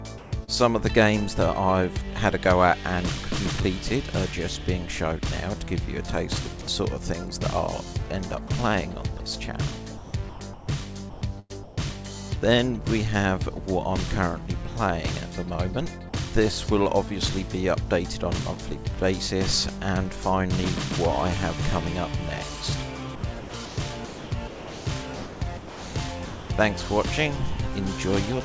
Some of the games that I've had a go at and completed are just being showed now to give you a taste of sort of things that I'll end up playing on this channel. Then we have what I'm currently playing at the moment this will obviously be updated on a monthly basis and finally what I have coming up next. Thanks for watching, enjoy your